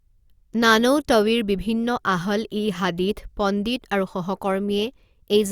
নানৌতৱীৰ বিভিন্ন আহল ই হাদীথ পণ্ডিত আৰু সহকৰ্মীয়ে এই